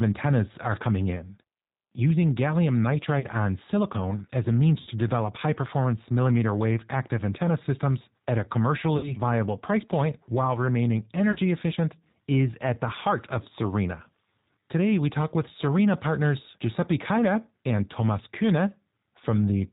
antennas are coming in. Using gallium nitride on silicon as a means to develop high performance millimeter wave active antenna systems at a commercially viable price point while remaining energy efficient is at the heart of Serena. Today, we talk with Serena partners Giuseppe Caire and Thomas Kühne from the